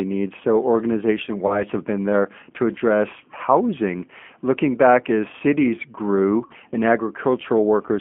needs. So, organization wise, have been there to address housing. Looking back as cities grew and agricultural workers